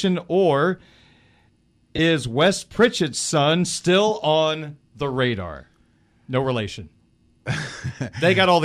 or is Wes Pritchett's son still on the radar? No relation. they got all